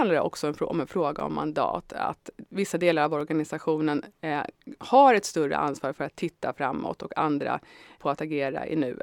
handlar det också om en fråga om mandat. Att vissa delar av organisationen eh, har ett större ansvar för att titta framåt och andra på att agera i nuet.